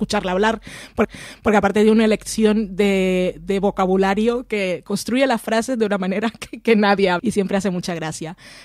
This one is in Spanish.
escucharla hablar, porque aparte de una elección de, vocabulario que construye las frases de una manera que, nadie habla y siempre hace mucha gracia.